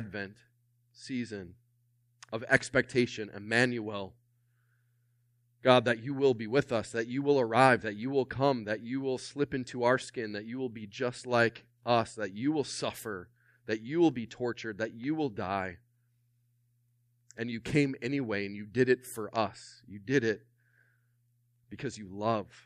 Advent season of expectation, Emmanuel. God, that you will be with us, that you will arrive, that you will come, that you will slip into our skin, that you will be just like us, that you will suffer, that you will be tortured, that you will die. And you came anyway, and you did it for us. You did it because you love,